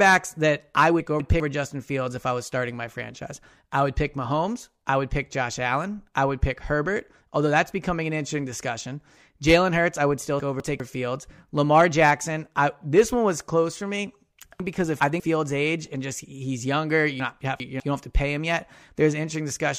that I would pick over Justin Fields if I was starting my franchise, I would pick Mahomes. I would pick Josh Allen. I would pick Herbert, although that's becoming an interesting discussion. Jalen Hurts, I would still take over Fields. Lamar Jackson, I, this one was close for me. I think because of Fields' age and just he's younger, you, are not you, have, you don't have to pay him yet. There's interesting discussion